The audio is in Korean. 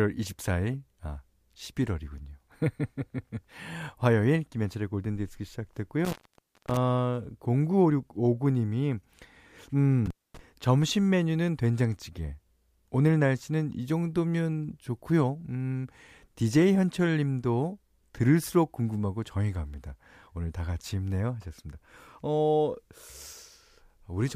24일, 아, 11월이군요. 화요일 김현철의 골든디스크 시작됐고요. 아, 어, 095659님이, 음, 점심 메뉴는 된장찌개. 오늘 날씨는 이 정도면 좋고요. 음, DJ 현철 님도 들을수록 궁금하고 정이 갑니다. 오늘 다 같이 힘내요 하셨습니다. 어 우리